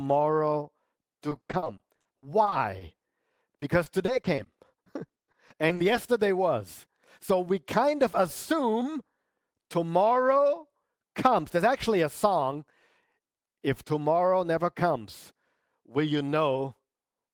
tomorrow to come. Why? because today came and yesterday was. So we kind of assume tomorrow comes. There's actually a song, If Tomorrow Never Comes, Will You Know